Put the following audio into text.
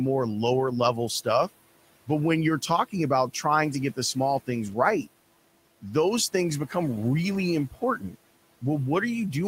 more lower level stuff. But when you're talking about trying to get the small things right, those things become really important. Well, what are you doing?